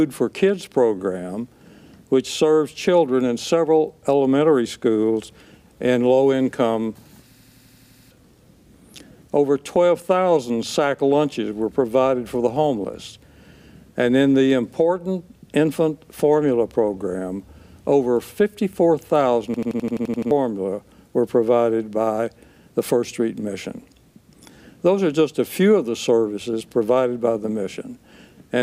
for Kids program, which serves children in several elementary schools in low-income Over 12,000 sack lunches were provided for the homeless. And in the important infant formula program, over 54,000 formula were provided by the First Street Mission. Those are just a few of the services provided by the mission. And